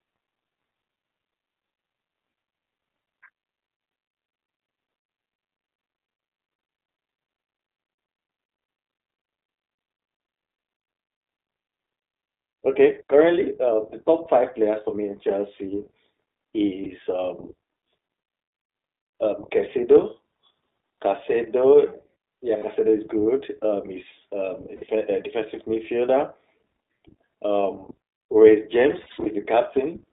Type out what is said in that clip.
Okay, currently, uh, the top five players for me in Chelsea is um, um Caicedo. Caicedo, yeah, Caicedo is good. Um, he's um, a, def a defensive midfielder. Um, Reece James, who is the captain.